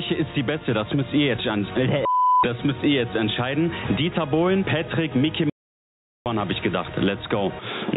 welche ist die beste? Das müsst ihr jetzt an. Das müsst ihr jetzt entscheiden. Dieter Bohlen, Patrick, Mickey Antoine habe ich gedacht. Let's go.